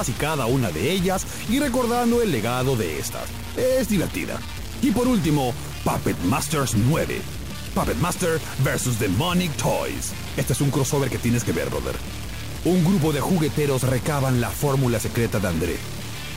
y cada una de ellas y recordando el legado de estas. Es divertida. Y por último, Puppet Masters 9. Puppet Master vs. Demonic Toys. Este es un crossover que tienes que ver, brother. Un grupo de jugueteros recaban la fórmula secreta de André,